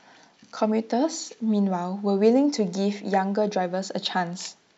commuters meanwhile were willing to give younger drivers A chance